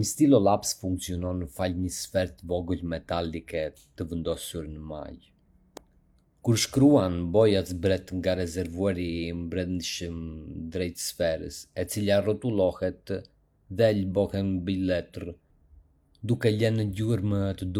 stilolaps funksionon falë një sfere të vogël metalike të vendosur në majë. Kur shkruan, boja zbret nga rezervuari i brendshëm drejt sferës, e cila rrotullohet dhe lë bojën mbi letër, duke lënë një gjurmë të